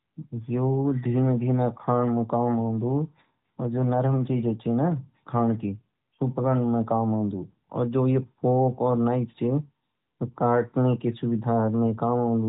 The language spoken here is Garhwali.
यु धीमे धीमे खानु मा काम औन्दु और जो नरम चीज़े ची ना खानु की सु पकड़ने माँ काम औन्दु और जुए फोर्क और नाइफ ची यु काटने मई काम औन्दु